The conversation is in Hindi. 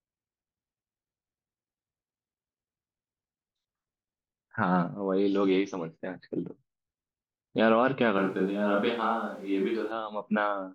हाँ वही लोग यही समझते हैं आजकल तो यार और क्या करते थे यार अबे हाँ ये भी तो था हम अपना